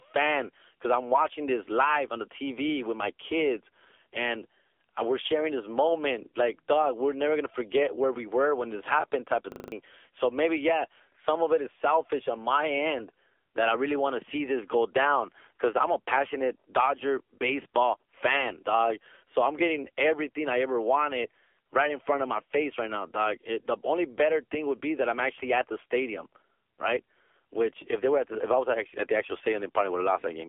fan because I'm watching this live on the TV with my kids and we're sharing this moment like dog we're never gonna forget where we were when this happened type of thing so maybe yeah some of it is selfish on my end that i really want to see this go down because i'm a passionate dodger baseball fan dog so i'm getting everything i ever wanted right in front of my face right now, dog. It, the only better thing would be that I'm actually at the stadium, right? Which if they were at the, if I was at the actual stadium, they probably would have lost that game.